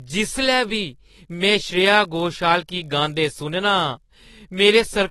जिसलै बी में श्रेया घोषाल गी गांदे सुनना आं, मेरे